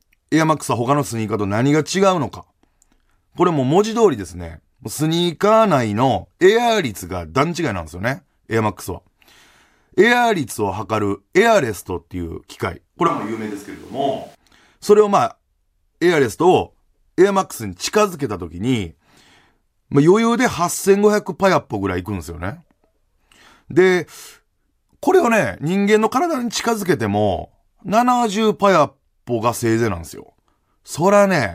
エアマックスは他のスニーカーと何が違うのか。これも文字通りですね、スニーカー内のエアー率が段違いなんですよね。エアマックスは。エアー率を測るエアレストっていう機械。これはもう有名ですけれども、それをまあ、エアレストをエアマックスに近づけた時に、まあ、余裕で8500パヤッポぐらいいくんですよね。で、これをね、人間の体に近づけても、70パヤッポがせいぜいなんですよ。そらね、